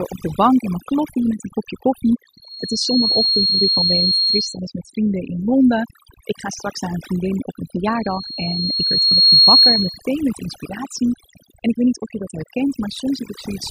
op de bank in mijn kloffie met een kopje koffie. Het is zondagochtend op dit moment. Tristan is met vrienden in Londen. Ik ga straks naar een vriendin op een verjaardag en ik werd vanochtend wakker meteen met inspiratie. En ik weet niet of je dat herkent, maar soms heb ik zoiets